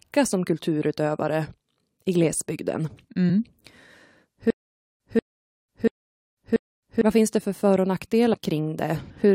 som kulturutövare i glesbygden. Mm. Hur, vad finns det för för och nackdelar kring det?